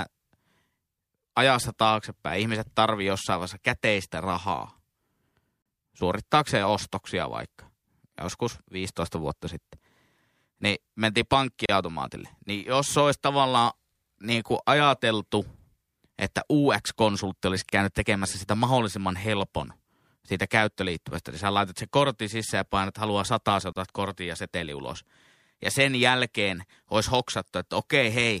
ajassa taaksepäin. Ihmiset tarvii jossain vaiheessa käteistä rahaa suorittaakseen ostoksia vaikka. Joskus 15 vuotta sitten. Niin mentiin pankkiautomaatille. Niin jos se olisi tavallaan niin kuin ajateltu, että UX-konsultti olisi käynyt tekemässä sitä mahdollisimman helpon siitä käyttöliittymästä, niin sä laitat se kortti sisään ja painat haluaa sataa, sä otat kortin ja seteli ulos. Ja sen jälkeen olisi hoksattu, että okei, hei,